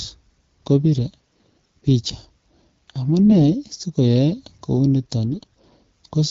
kobire picha maybe si koyoe kouu niton ii ko